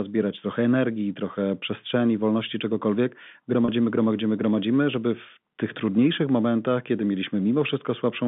nazbierać trochę energii, trochę przestrzeni, wolności, czegokolwiek, gromadzimy, gromadzimy, gromadzimy, żeby w tych trudniejszych momentach, kiedy mieliśmy mimo wszystko słabszą